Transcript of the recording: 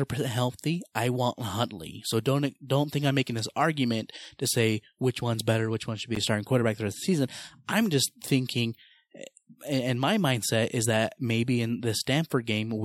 healthy, I want Huntley. So don't don't think I'm making this argument to say which one's better, which one should be starting quarterback throughout the season. I'm just thinking and eh, my mindset is that maybe in the Stanford game we